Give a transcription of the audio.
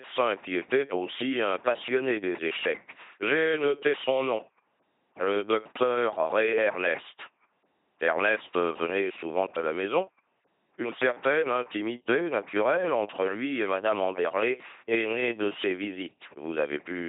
médecin qui était aussi un passionné des échecs. J'ai noté son nom. Le docteur Ray Ernest. Ernest venait souvent à la maison. Une certaine intimité naturelle entre lui et madame Amberley est née de ses visites. Vous avez pu